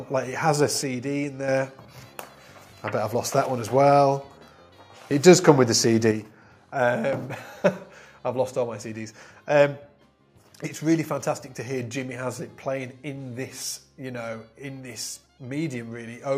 Like it has a CD in there. I bet I've lost that one as well. It does come with a CD. Um, I've lost all my CDs. Um, it's really fantastic to hear Jimmy Haslip playing in this, you know, in this medium really